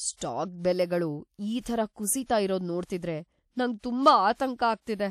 Stock ಬೆಲೆಗಳು ಈ ಥರ ಕುಸೀತಾ ಇರೋದ್‌ ನೋಡ್ತಿದ್ರೆ ನಂಗ್‌ ತುಂಬಾ ಆತಂಕ ಆಗ್ತಿದೆ.